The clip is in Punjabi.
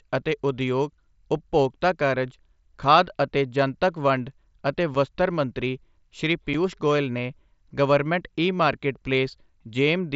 ਅਤੇ ਉਦਯੋਗ, ਉਪਭੋਗਤਾ ਕਾਰਜ, ਖਾਦ ਅਤੇ ਜਨਤਕ ਵੰਡ ਅਤੇ ਵਸਤਰ ਮੰਤਰੀ ਸ਼੍ਰੀ ਪੀਊਸ਼ ਗੋਇਲ ਨੇ ਗਵਰਨਮੈਂਟ ਈ ਮਾਰਕਟਪਲੇਸ ਜੇਮ